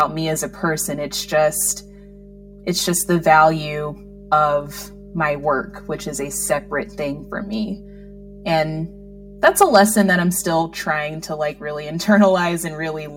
me as a person it's just it's just the value of my work which is a separate thing for me and that's a lesson that i'm still trying to like really internalize and really